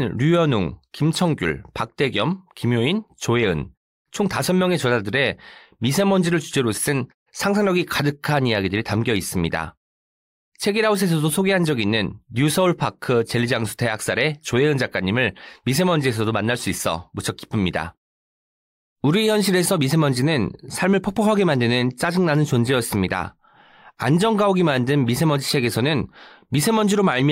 류현웅, 김청귤, 박대겸, 김효인, 조혜은, 총 5명의 저자들의 미세먼지를 주제로 쓴 상상력이 가득한 이야기들이 담겨 있습니다. 책이라스에서도 소개한 적 있는 뉴서울파크 젤리장수 대학살의 조혜은 작가님을 미세먼지에서도 만날 수 있어 무척 기쁩니다. 우리 현실에서 미세먼지는 삶을 퍽퍽하게 만드는 짜증나는 존재였습니다. 안전가옥이 만든 미세먼지 책에서는 미세먼지로 말미암아